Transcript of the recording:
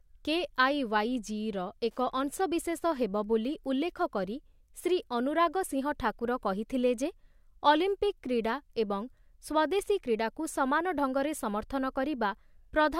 KIYG ର ଏକ ଅଂଶ ବିଶେଷ ହେବ ବୋଲି ଉଲ୍ଲେଖ କରି ଶ୍ରୀ ଅନୁରାଗ ସିଂହ ଠାକୁର କହିଥିଲେ ଯେ, ଅଲିମ୍ପିକ୍ କ୍ରୀଡ଼ା ଏବଂ ସ୍ୱଦେଶୀ କ୍ରୀଡ଼ାକୁ ସମାନ ଢଙ୍ଗରେ ସମର୍ଥନ କରିବା